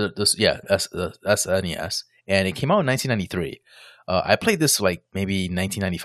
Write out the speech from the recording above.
uh, this, yeah, S, uh, SNES, and it came out in 1993. Uh, I played this like maybe 1995